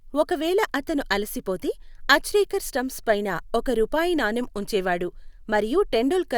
ఒకవేళ అతను అలసిపోతే, అచ్రేకర్ స్టంప్స్ పైన ఒక రూపాయి నాణెం ఉంచేవాడు, మరియు టెండూల్కర్ను